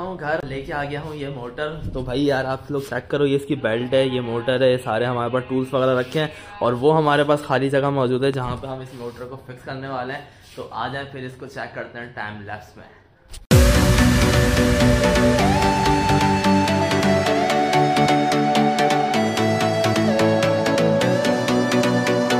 हूँ घर लेके आ गया हूँ ये मोटर तो भाई यार आप लोग चेक करो ये इसकी बेल्ट है ये मोटर है सारे हमारे पास टूल्स वगैरह रखे हैं और वो हमारे पास खाली जगह मौजूद है जहाँ पे हम इस मोटर को फिक्स करने वाले हैं तो आ जाए फिर इसको चेक करते हैं टाइम लैप्स में